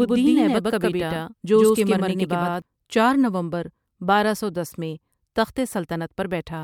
قطب الدین ایبک کا بیٹا جو اس کے مرنے کے بعد چار نومبر بارہ سو دس میں تخت سلطنت پر بیٹھا